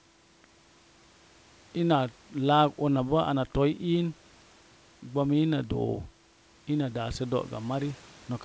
ina laak unabo ana toyi iin ɓomi ina doo ina daasə do'gamari noka